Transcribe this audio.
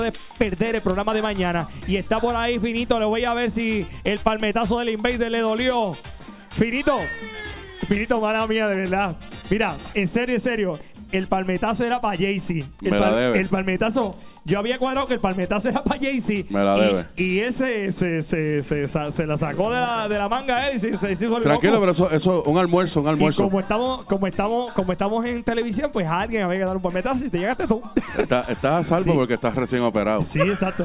perder el programa de mañana. Y está por ahí Finito. Le voy a ver si el palmetazo del Invader le dolió. Finito. Finito, mala mía, de verdad. Mira, en serio, en serio el palmetazo era para Jay-Z. El, Me la debe. el palmetazo, yo había cuadrado que el palmetazo era para Jay-Z. Me la debe. Y, ese se, se, se, se la sacó de la, de la manga él y se, hizo el Tranquilo, pero eso un almuerzo, un almuerzo. como estamos, como estamos, como estamos en televisión, pues alguien había que dar un palmetazo y te llegaste tú. estás a salvo porque estás recién operado. sí, exacto.